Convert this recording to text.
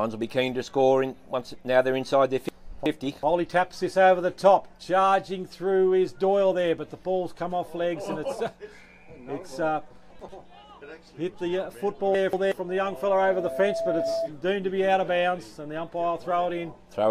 Lions will be keen to score in once now they're inside their 50. Foley taps this over the top. Charging through is Doyle there, but the ball's come off legs and it's uh, it's uh, hit the uh, football there from the young fella over the fence, but it's deemed to be out of bounds, and the umpire will throw it in. Throw